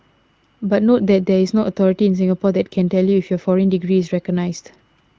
but note that there is no authority in Singapore that can tell you if your foreign degree is recognised